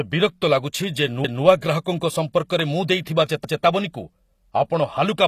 ବିରକ୍ତ ଲାଗୁଛି ଯେ ନୂଆ ଗ୍ରାହକଙ୍କ ସମ୍ପର୍କରେ ମୁଁ ଦେଇଥିବା ଚେତାବନୀକୁ ଆପଣ ହାଲୁକା